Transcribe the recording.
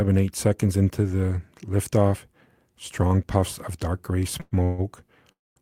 seconds into the liftoff, strong puffs of dark gray smoke